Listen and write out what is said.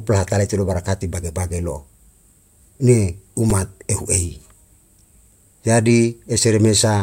upu laha tale tiru barakati bage bage lo'o ni umat ehu ehi jadi esere mesa